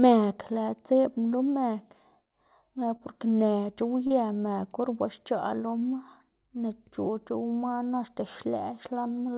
mëg lëꞌkga dzeꞌbná lo mëg nap porke në c̲h̲owye mëg or ba xc̲h̲aꞌ loma, nëc̲h̲o c̲h̲ow man knu axta xlëꞌ xlanma